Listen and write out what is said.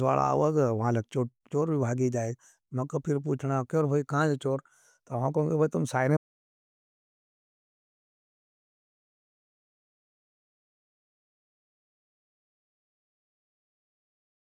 वाड़ा आओगा। वहाँ लग चोर, चोर भागी जाएं, मैं को फिर पूछना आओगा, क्यों होई, कहाँ से चो